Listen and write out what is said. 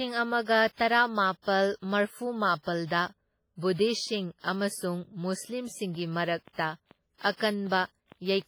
ꯑꯃꯒ ꯇꯔꯥꯃꯥꯄꯜ ꯃꯔꯐꯨꯃꯥꯄꯜꯗ ꯕꯨꯗꯙꯤꯁꯠꯁꯤꯡ ꯑꯃꯁꯨꯡ ꯃꯨꯁꯂꯤꯝꯁꯤꯡꯒꯤ ꯃꯔꯛꯇ ꯑꯀꯟꯕ